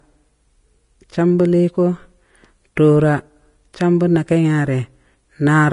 chambə leku tora chambə na kan nyarə nara